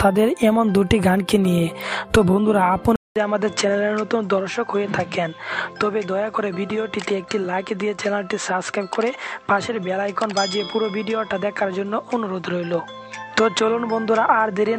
তাদের এমন দুটি গানকে নিয়ে তো বন্ধুরা আপনি যদি আমাদের চ্যানেলের নতুন দর্শক হয়ে থাকেন তবে দয়া করে ভিডিওটিতে একটি লাইক দিয়ে চ্যানেলটি সাবস্ক্রাইব করে পাশের বেলাইকন বাজিয়ে পুরো ভিডিওটা দেখার জন্য অনুরোধ রইল তো চলুন বন্ধুরা আর দেরি